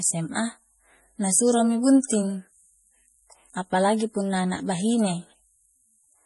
sma na suro mi bunting apalagi punna anak bahine